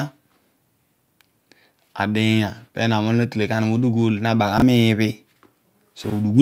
adighiinya pe nam olo natele gha mudugul den naba gha ibhi so